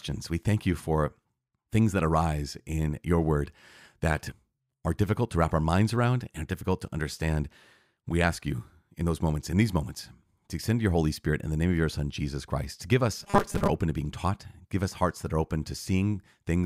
questions. We thank you for things that arise in your word that are difficult to wrap our minds around and difficult to understand. We ask you in those moments, in these moments, to send your Holy Spirit in the name of your Son, Jesus Christ, to give us hearts that are open to being taught, give us hearts that are open to seeing things